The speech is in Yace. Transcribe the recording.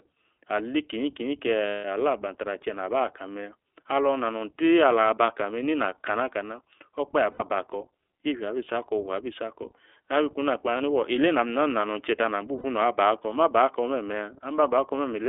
ala kinyi kinyi ke ala abantars che naba aka me̱ya. Alo nanung tee ala abaka me̱ in na kana kana okpahe ababa ko̱ yietya abi isi ako, ufua abi isi ako nabi kung na kpe nani fuo ile nam na inanong cheta nam bibu no̱ng aba ko̱ ma bako me̱me̱ ya aham bako me̱me̱ ile